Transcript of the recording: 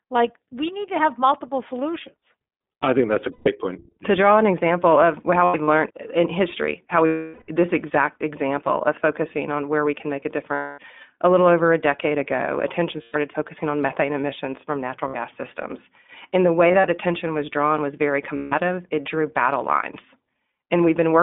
Like we need to have multiple solutions. I think that's a great point. To draw an example of how we've learned in history, how we've this exact example of focusing on where we can make a difference. A little over a decade ago, attention started focusing on methane emissions from natural gas systems. And the way that attention was drawn was very combative, it drew battle lines. And we've been